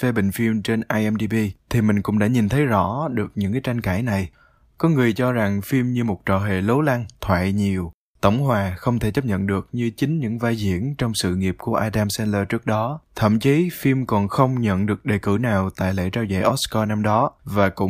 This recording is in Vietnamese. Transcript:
phê bình phim trên IMDb thì mình cũng đã nhìn thấy rõ được những cái tranh cãi này có người cho rằng phim như một trò hề lố lăng, thoại nhiều, tổng hòa không thể chấp nhận được như chính những vai diễn trong sự nghiệp của Adam Sandler trước đó. Thậm chí phim còn không nhận được đề cử nào tại lễ trao giải Oscar năm đó và cũng